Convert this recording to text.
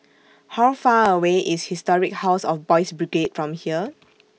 How Far away IS Historic House of Boys' Brigade from here